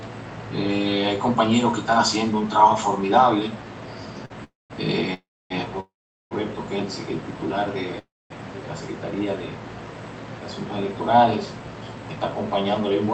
Eh, hay compañeros que están haciendo un trabajo formidable. Eh, Roberto Roberto, que es el titular de, la Secretaría de, Asuntos Electorales, que está acompañándole un buen